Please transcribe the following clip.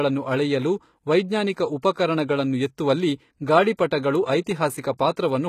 ಅಳೆಯಲು ವೈಜ್ಞಾನಿಕ ಉಪಕರಣಗಳನ್ನು ಎತ್ತುವಲ್ಲಿ ಗಾಳಿಪಟಗಳು ಐತಿಹಾಸಿಕ ಪಾತ್ರವನ್ನು